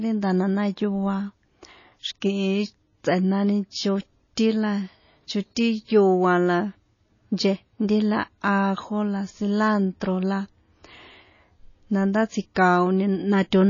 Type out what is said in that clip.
ri nda̱jna jnayoa xi̱kihi tsꞌe̱nani chotín la chotín yoa la nchejnti la ajo la cilantro la na ndá tsji̱kao̱ni na